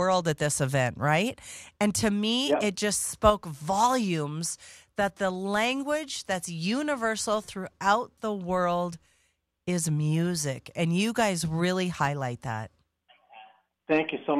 world at this event, right? And to me, yeah. it just spoke volumes that the language that's universal throughout the world is music. And you guys really highlight that. Thank you so